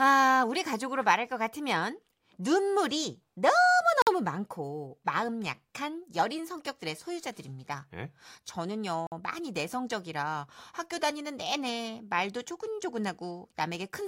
아, 우리 가족으로 말할 것 같으면 눈물이 너무 너무너무 많고 마음 약한 여린 성격들의 소유자들입니다. 예? 저는요, 많이 내성적이라 학교 다니는 내내 말도 조근조근하고 남에게 큰